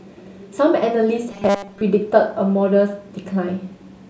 some analysts had predicted a modest decline